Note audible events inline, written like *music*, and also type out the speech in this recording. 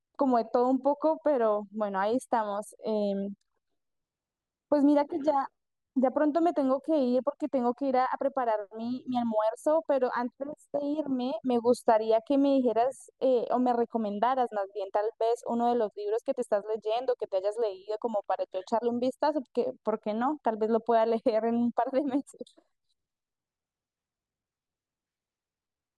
como de todo un poco, pero bueno, ahí estamos. Em, pues mira que ya, ya pronto me tengo que ir porque tengo que ir a, a preparar mi, mi almuerzo, pero antes de irme me gustaría que me dijeras eh, o me recomendaras más bien tal vez uno de los libros que te estás leyendo, que te hayas leído como para yo echarle un vistazo, porque, ¿por qué no? Tal vez lo pueda *laughs* leer en un par de meses.